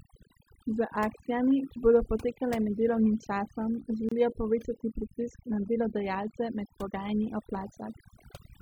Z akcijami, ki bodo potekale med delovnim časom, želijo povečati pritisk na delodajalce med pogajanji o plačah.